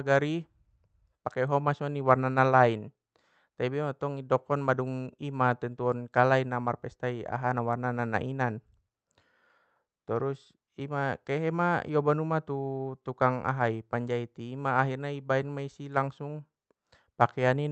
gari pakehoma songoni warna na lain, te bia mantong idokkon mandung ima tentuaon kalai na marpestai ahana warnana na inan, torus kehema i oban umak tu tukang ahai panjaiti, ima akhirna ibaen ma isi langsung pakean i